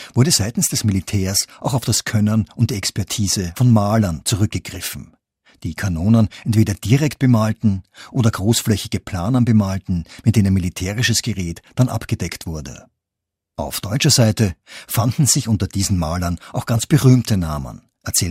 wurde seitens des Militärs auch auf das Können und die Expertise von Malern zurückgegriffen die Kanonen entweder direkt bemalten oder großflächige Planern bemalten, mit denen militärisches Gerät dann abgedeckt wurde. Auf deutscher Seite fanden sich unter diesen Malern auch ganz berühmte Namen, erzählt